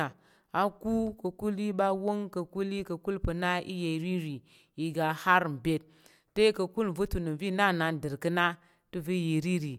ka̱kul yi pa̱ na i ya iriri iga har mbyet. Te ka̱kul nva ta unəm vi i na nnandən ka̱ na te uva̱ i ya iriri